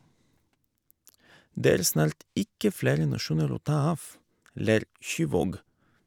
- Det er snart ikke flere nasjoner å ta av, ler Kyvåg.